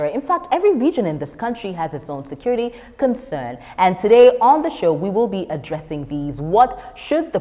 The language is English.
In fact, every region in this country has its own security concern. And today on the show, we will be addressing these. What should the